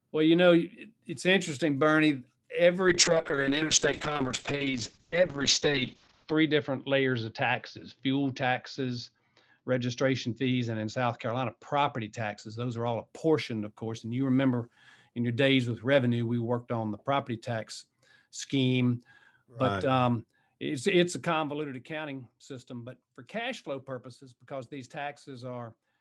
Well, you know, it's interesting, Bernie. Every trucker in interstate commerce pays every state three different layers of taxes fuel taxes registration fees and in south carolina property taxes those are all apportioned of course and you remember in your days with revenue we worked on the property tax scheme right. but um, it's, it's a convoluted accounting system but for cash flow purposes because these taxes are